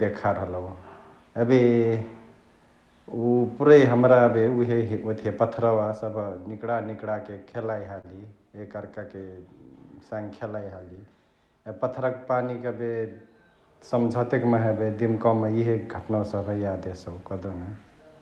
देखार हलौ । एबे उ पुरै हमरा उहे ओथिया पथरावा सभ निकडा निकडाके खेलाई हाली एकआर्काके साङे खेलाई हाली । एबे पथराक पानी एबे सम्झ्तेक माहा एबे दिमकवामा इहे घाटनावा सभ याद एसौ कहदेउन ।